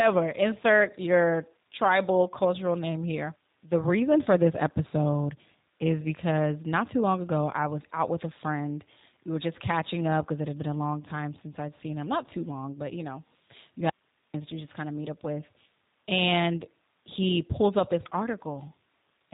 Insert your tribal cultural name here. The reason for this episode is because not too long ago I was out with a friend. We were just catching up because it had been a long time since I'd seen him. Not too long, but you know, you have friends that you just kind of meet up with and he pulls up this article